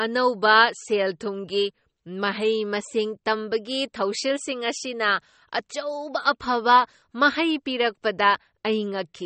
ꯑꯅꯧꯕ ꯁꯦꯜ ꯊꯨꯝꯒꯤ ꯃꯍꯩ ꯃꯁꯤꯡ ꯇꯝꯕꯒꯤ ꯊꯧꯁꯤꯜꯁꯤꯡ ꯑꯁꯤꯅ ꯑꯆꯧꯕ ꯑꯐꯕ ꯃꯍꯩ ꯄꯤꯔꯛꯄꯗ ꯑꯩ ꯉꯛꯈꯤ